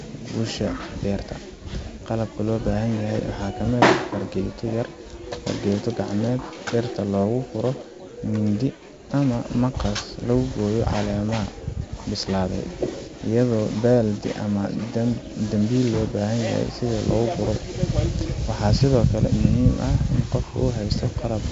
guusha beerta. Qalabka loo baahan yahayna waxaa ka mid ah fargeeto yar ama fargeeto gacmeed si dhirta loogu furo, mindi ama maqas lagu gooyo caleemaha bislaaday, iyo baaldi ama dambiil loo bahan yahay si loogu guro. Waxaa sidoo kale muhiim ah in qofka haysto qalab